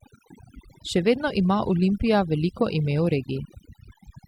Še vedno ima Olimpija veliko ime v regiji.